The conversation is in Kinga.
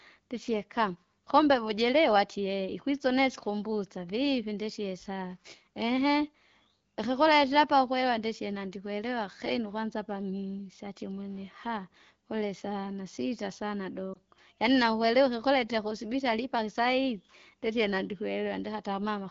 nditie kaa, kombe vojelewa atie eehe ikwisa unesi kumbusa vipi? Nditie safi, eehe! ikikuletera apa ukwelewa nditie nandikwelewa akinu kwanza apa minsatie umwene haa! polesana sita sana dogo. Yaani naukweweka kula itakusibitari ipaka saizi, nditie nandikwerewa ndikata amama